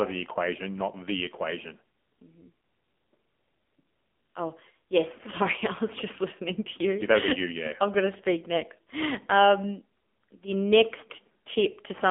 of the equation, not the equation. Oh, yes. Sorry, I was just listening to you. Yeah, that'd be you, yeah. I'm going to speak next. Um, the next tip to